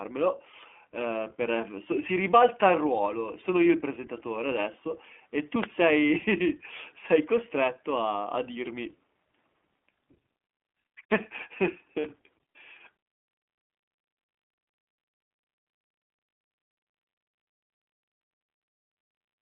cercarmelo, eh, per- so- si ribalta il ruolo, sono io il presentatore adesso e tu sei, sei costretto a a dirmi...